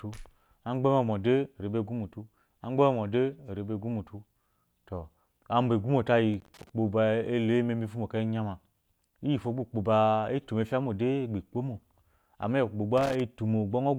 mutu to ambwa igumo tayi ukpo ba eloyi mu embifomu ekkeyi inyama ukpo. ba eto mo efya ble ba ikpomo amma ukpo gba etomu gba nga